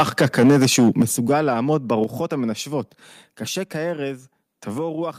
כקנה זה שהוא מסוגל לעמוד ברוחות המנשבות. קשה כארז, תבוא רוח